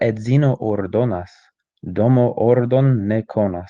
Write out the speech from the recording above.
edzino ordonas, domo ordon ne konas.